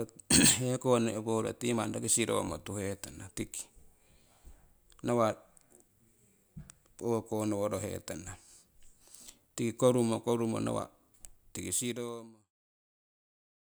heko ne' woro tii manni siromo nong tuhetana tiki nawa' o'ko ngoworo hetana tii korumo korumo tiki siromo